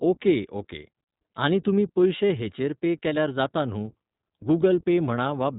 okay आनी तुमी पयशे हेचेर पे केल्यार जाता न्हू! गुगल पे म्हणा वा